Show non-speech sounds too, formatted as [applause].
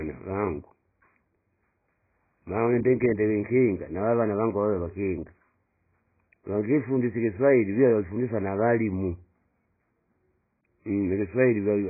vangun, [noise] maa ine ndingendele navana vangu ava vakinga. [noise] Vangifundise ikiswahili via vafundiswa navalimu, [hesitation] ikiswahiri vavi